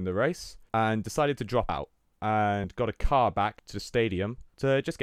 in the race and decided to drop out and got a car back to the stadium to just